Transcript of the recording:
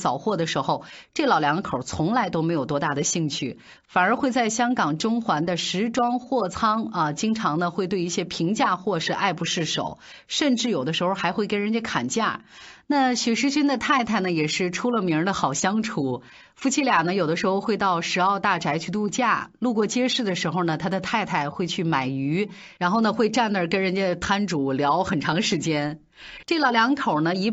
扫货的时候，这老两口从来都没有多大的兴趣，反而会在香港中环的时装货仓啊，经常呢会对一些平价货是爱不释手，甚至有的时候还会跟人家砍价。那许世勋的太太呢，也是出了名的好相处。夫妻俩呢，有的时候会到石澳大宅去度假。路过街市的时候呢，他的太太会去买鱼，然后呢，会站那儿跟人家摊主聊很长时间。这老两口呢，一